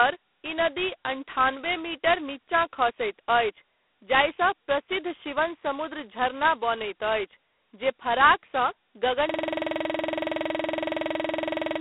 ई नदी अनठानबे मीटर नीचाँ खसैत अछि, जाहिसँ प्रसिद्ध शिवनसमुद्र झरना बनैत अछि, जे फराकसँ, गगन